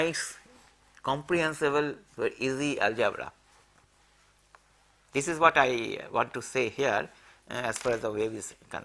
nice comprehensible easy algebra. This is what I want to say here uh, as far as the wave is